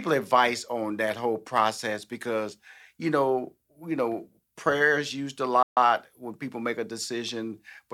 people advice on that whole process because you know you know prayer is used a lot when people make a decision but